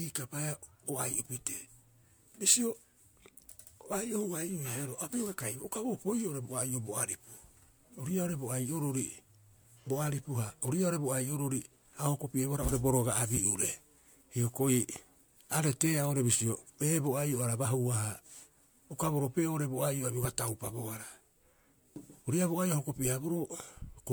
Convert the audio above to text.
rikapaau o ai'o pitee. Bisio o ai'ohua ii araroo a bioga kaibohara, uka bo opoi'oo oo'ore bo ai'o bo aripu. Ori ii'aa oo'ore bo ai'orori bo aripu ha ori ii'aa oo're bo ai'orori a ohokopi'ebohara oo'ore bo roga abi'ure. Hioko'i areteea oo'ore bisio, ee bo ai'o arabahua ha uka bo rope'oo oo'ore bo ai'o a bioga taupabohara. Orii ii'aa bo ai'o a o hopi'e- haaboroo